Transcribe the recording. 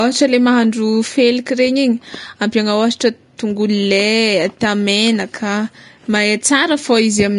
ôhatra le mahandro feliky regny igny ampiagna ôhatra tongolo ley atao menaka mahetsara fô izy